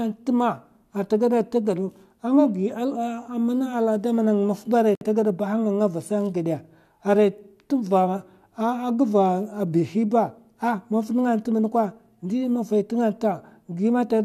nga gada gi al ada mana nga anga maffa, arai teva a bihi ba aray ta sun nga, gime ata gada,